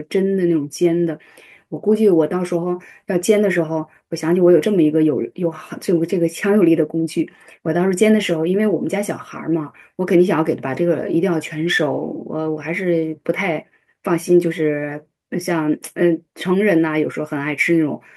针的那种尖的。我估计我到时候要煎的时候，我想起我有这么一个有有好这个这个强有力的工具。我到时候煎的时候，因为我们家小孩儿嘛，我肯定想要给他把这个一定要全熟。我我还是不太放心，就是像嗯、呃成人呐、有时候很爱吃那种